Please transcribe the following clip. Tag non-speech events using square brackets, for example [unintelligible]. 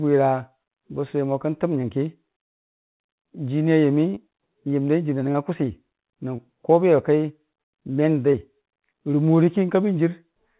bwira bənsʊwe mo kən təm nyəngki jii ni ayəmi yəm [unintelligible] jii na n'nəngnga kʊ si, na n'kobiyewa kai n'ben dədai rɨmorii ki n'kabin jɨr,